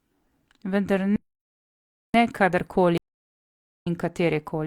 Vendar ne kadar koli in katere